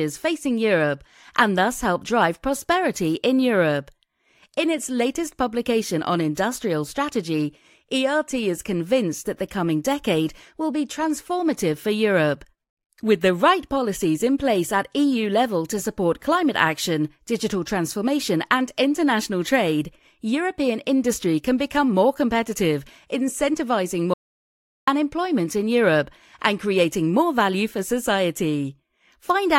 facing Europe and thus help drive prosperity in Europe. In its latest publication on industrial strategy, ERT is convinced that the coming decade will be transformative for Europe. With the right policies in place at EU level to support climate action, digital transformation, and international trade, European industry can become more competitive, incentivising more and employment in Europe, and creating more value for society. Find